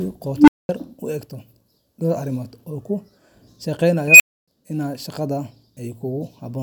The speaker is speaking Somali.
qoto dheer u eegto dhowr arrimood oo kuu sheegaya in shaqadaasi ay kugu habboon